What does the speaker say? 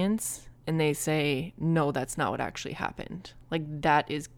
and they say, no, that's not what actually happened. Like, that is